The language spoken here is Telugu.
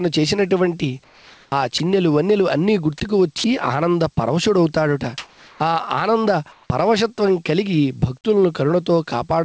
తను చేసినటువంటి ఆ చిన్నెలు వన్నెలు అన్నీ గుర్తుకు వచ్చి ఆనంద పరవశుడవుతాడుట ఆ ఆనంద పరవశత్వం కలిగి భక్తులను కరుణతో